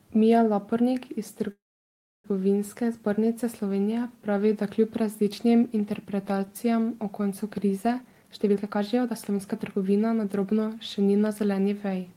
Mija Lapornik iz Trgovinske zbornice Slovenije pravi, da kljub različnim interpretacijam o koncu krize, številke kažejo, da slovenska trgovina na drobno še ni na zeleni veji.